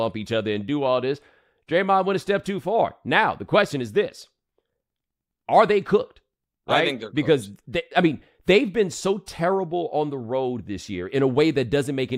bump each other and do all this. Draymond went a step too far. Now, the question is this Are they cooked? Right? I think they're because they, I mean they've been so terrible on the road this year in a way that doesn't make